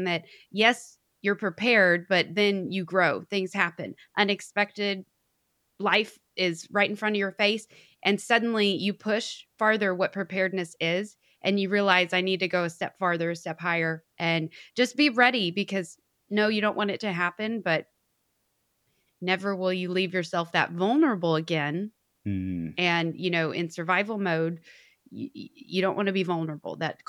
that yes, you're prepared, but then you grow, things happen, unexpected life is right in front of your face and suddenly you push farther what preparedness is and you realize i need to go a step farther a step higher and just be ready because no you don't want it to happen but never will you leave yourself that vulnerable again mm. and you know in survival mode you don't want to be vulnerable that